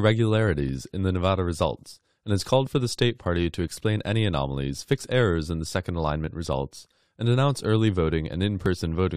irregularities in the Nevada results and has called for the state party to explain any anomalies, fix errors in the second alignment results, and announce early voting and in person voting